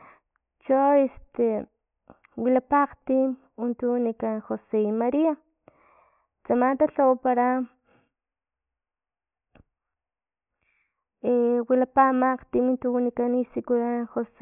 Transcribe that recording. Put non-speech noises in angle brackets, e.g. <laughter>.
cho <hesitation> wilapa akgtim untu wanikan jose y maria tsama ta lhawapara <hesitation> wilapa ama akgtim tu wanikan sikulan jose